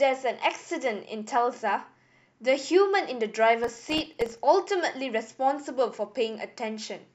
there's an accident in Tesla the human in the driver's seat is ultimately responsible for paying attention